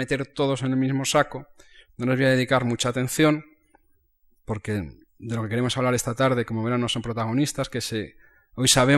meter todos en el mismo saco. No les voy a dedicar mucha atención porque de lo que queremos hablar esta tarde, como verán, no son protagonistas, que se, hoy sabemos